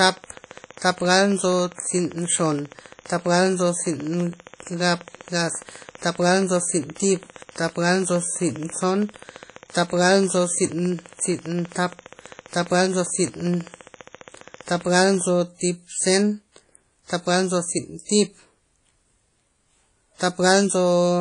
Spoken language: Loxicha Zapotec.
thap- thap gal nzo tzin xon thap gal nzo tzin gap- gaz thap gal nzo tzin thib thap gal nzo tzin tson thap gal nzo tzin- tzin tap thap gal nzo tzin thap gal nzo thib zen thap gal nzo tzin thib thap gal nzo